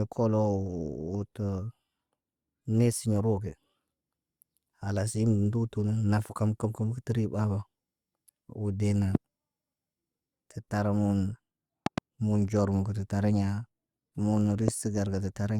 kolo woo wutu. Nes ɲoro ge khalas yi ni nduutu naf kam kab kab kə təri ɓaaɓa. Woo dena, kə tara woŋg. Woŋg ɟooruŋg kə tə tariɲaa. Woŋg ris garga se tariɲa,